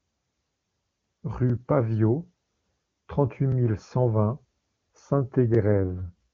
Rue Paviot, trente-huit mille cent vingt Saint-Égrève